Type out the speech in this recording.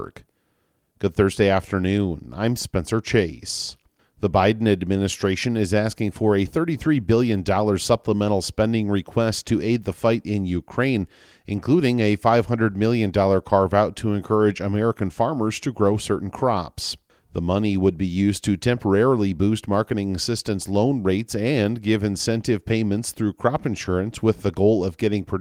Good Thursday afternoon. I'm Spencer Chase. The Biden administration is asking for a $33 billion supplemental spending request to aid the fight in Ukraine, including a $500 million carve out to encourage American farmers to grow certain crops. The money would be used to temporarily boost marketing assistance loan rates and give incentive payments through crop insurance with the goal of getting